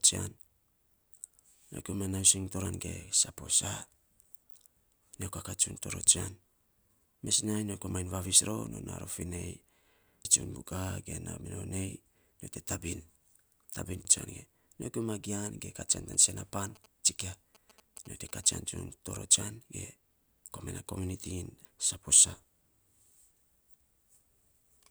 torotsian, nyo gima nausing torotsian ge saposa, nyo kakaa tsun torotsian. Mes nainy nyo komainy vavis rou nyo naa ror fine, tsun buka, ge naa minon nei to te tabin, tabin torotsian. Nyo gima gian ge katsian tan sena pan, tsikia, nyo te katsian tsun torotsian ge koman a kominiti iny saposa.